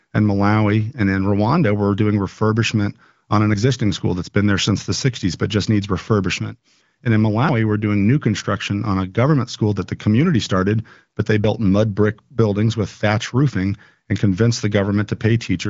and Malawi. And in Rwanda, we're doing refurbishment on an existing school that's been there since the 60s but just needs refurbishment. And in Malawi, we're doing new construction on a government school that the community started, but they built mud brick buildings with thatch roofing and convinced the government to pay teachers